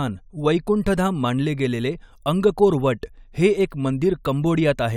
वैकुंठधाम मानले गेलेले Angkor Wat हे एक मंदिर कंबोडियात आहे.